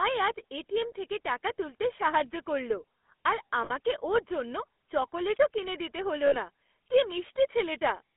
আমায় আজ এটিএম থেকে টাকা তুলতে সাহায্য করলো আর আমাকে ওর জন্য চকোলেটও কিনে দিতে দিল না। কি মিষ্টি ছেলেটা!